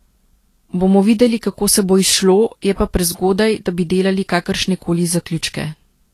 Bomo videli, kako se bo izšlo, je pa prezgodaj, da bi delali kakršnekoli zaključke.